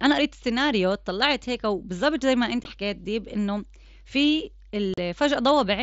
انا قريت السيناريو طلعت هيك وبالضبط زي ما انت حكيت ديب انه في فجاه ضوى بعيني